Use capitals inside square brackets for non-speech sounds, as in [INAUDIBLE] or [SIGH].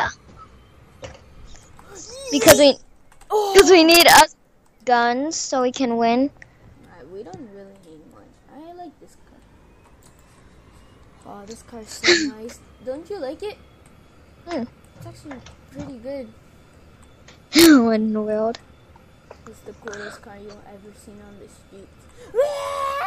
Because we, because oh. we need us guns so we can win. we don't Oh, this car is so [LAUGHS] nice. Don't you like it? Hmm. It's actually pretty good. [LAUGHS] what in the world? It's the coolest car you have ever seen on the street.